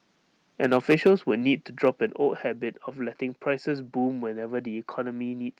and officials would need to drop an old habit of letting prices boom whenever the economy needs